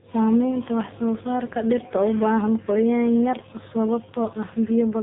Saamaynta wax soo saarka dhirta u baahan qoyaan yar sababtoo ah biyo